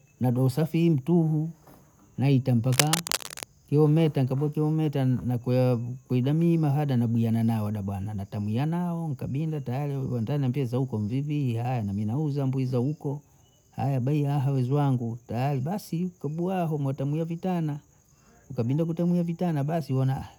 nado usafiri tuhu naita mpaka kionyeta nkabwia kionyeta nakwea kibwang'i mahada nabuyana nao na bwana natamuyana nkabinda tayari. wenda nambie za huko mlivihi aya nami nauza mbwi za huko, aya bai aha wizwu wangu tayari, basi kabuhao mwetamweri tana, mkabinda kutania vitana basi wana